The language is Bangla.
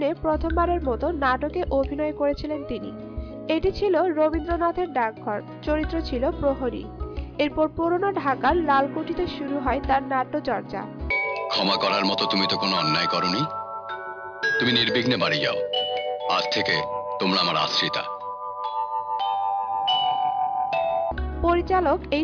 প্রথমবারের মতো নাটকে অভিনয় করেছিলেন তিনি এটি ছিল রবীন্দ্রনাথের ডাকঘর চরিত্র ছিল প্রহরী এরপর পুরনো ঢাকার লালকুঠিতে শুরু হয় তার নাট্যচর্চা ক্ষমা করার মতো তুমি তো কোনো অন্যায় করনি তুমি নির্বিঘ্নে বাড়ি যাও আজ থেকে তোমরা আমার আশ্রিতা পরিচালক